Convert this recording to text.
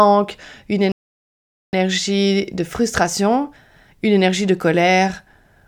manque, une énergie de frustration, une énergie de colère